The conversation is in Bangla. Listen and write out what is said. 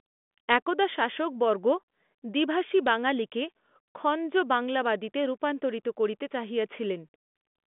একদা শাসকবর্গ দ্বিভাষী বাঙালিকেখঞ্জ বাংলাবাদীতে রূপান্তরিত করিতে চাহিয়াছিলেন